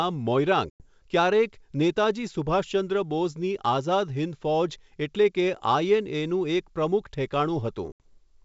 ગામ મોઇરાંગ, ક્યારેક નેતાજી સુભાષચંદ્ર બોઝની આઝાદ હિન્દ ફૌજ એટલે કે આઈએનએનું એક પ્રમુખ ઠેકાણું હતું.